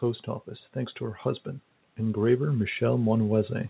post office thanks to her husband, engraver Michel Monvoisin.